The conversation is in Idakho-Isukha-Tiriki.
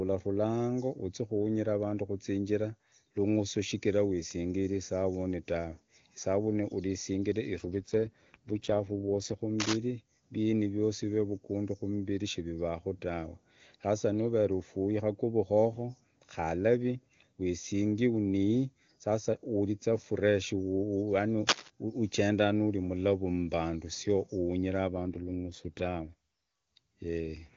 shiurarula ango uzi kuunyiravandu lungusu kuzinjira shichira wisingire isavuni tawe, kumbiri ive vagundu mumbiri shiruvaaku tawe sasa nuvere ufui kaguvu koko kalavi uisingii unii yani uriza fresh, ajenda nuri mulavu mbandu, sio unyira vandu mmisu tawe yee.